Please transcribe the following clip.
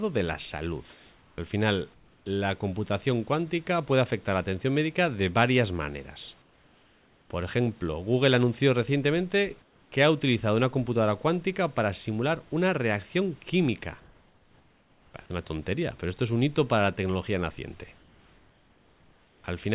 de la salud. Al final, la computación cuántica puede afectar la atención médica de varias maneras. Por ejemplo, Google anunció recientemente que ha utilizado una computadora cuántica para simular una reacción química. Parece una tontería, pero esto es un hito para la tecnología naciente. Al final,